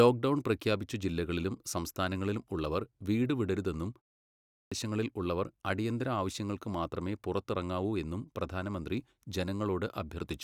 Lockdown പ്രഖ്യാപിച്ച ജില്ലകളിലും സംസ്ഥാനങ്ങളിലും ഉള്ളവർ വീടു വിടരുതെന്നും പ്രദേശങ്ങളിൽ ഉള്ളവർ അടിയന്തര ആവശ്യങ്ങൾക്ക് മാത്രമേ പുറത്തിറങ്ങാവൂ എന്നും പ്രധാനമന്ത്രി ജനങ്ങളോട് അഭ്യർഥിച്ചു.